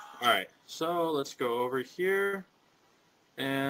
Alright, so let's go over here and